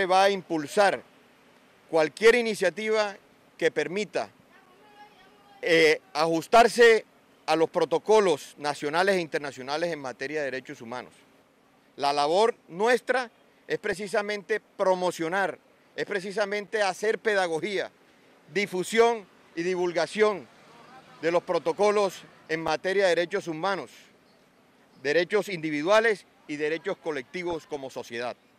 va a impulsar cualquier iniciativa que permita eh, ajustarse a los protocolos nacionales e internacionales en materia de derechos humanos. La labor nuestra es precisamente promocionar, es precisamente hacer pedagogía, difusión y divulgación de los protocolos en materia de derechos humanos, derechos individuales y derechos colectivos como sociedad.